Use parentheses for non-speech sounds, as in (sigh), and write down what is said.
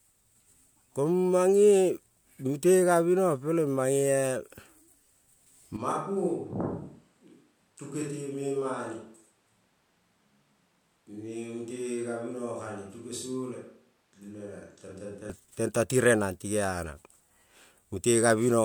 koing mange mute gabinongo paleng mange mute mapua (noise) tuke te memane, mute gabinongo kane tuke sole lenang tontentoti renang tigeonang, mute gabinongo